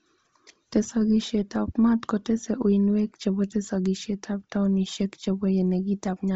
Tesogisiet ab maat gotese uinweek chebo tesogisiet ab taonisieek chebo yenegiit ab